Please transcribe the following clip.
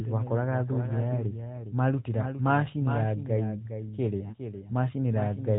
tene-rĩ wakoraga athuri aya-rĩ, marutĩra macinĩra Ngai kĩrĩa, macinĩra Ngai